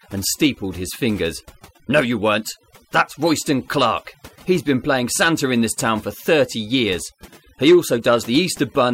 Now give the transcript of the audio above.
and steepled his fingers. No, you weren't. That's Royston Clark. He's been playing Santa in this town for 30 years. He also does the Easter Bunny,